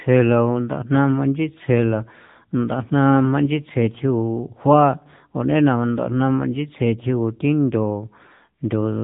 la ndajna jma nchitsje la ndajna jma nchitsje thjigu jua jo nena ndajna ma nchitsje thjigu thi ntho thi ntho